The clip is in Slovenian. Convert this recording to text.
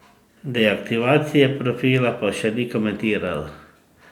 Deaktivacije profila pa še ni komentiral.